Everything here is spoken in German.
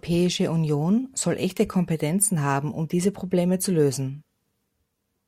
Europäische Union soll echte Kompetenzen haben, um diese Probleme zu lösen.